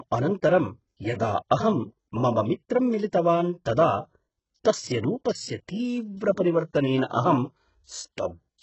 अनन्तरं यदा अहं मम मित्रं मिलितवान् तदा तस्य रूपस्य तीव्रपरिवर्तनेन अहं स्तब्धः